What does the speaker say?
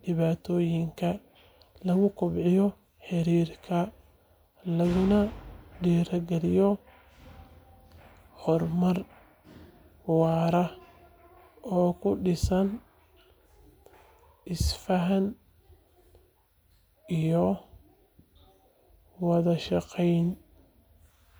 dhibaatooyinka, lagu kobciyo xiriirka, laguna dhiirrigeliyo horumar waara oo ku dhisan isfahan iyo wada shaqayn.